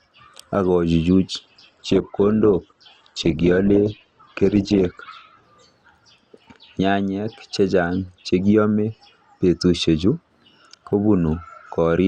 ak kochuchuch chepkondok chekiole kerichek. Nyanyik chechang chekiame betushechu kopunu korik